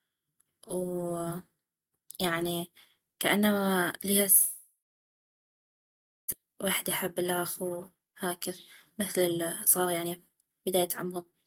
ويعني كأنما لي هسع ويحد يحب الخ وهكذا مثل الزغاغ يعني بداية عمغم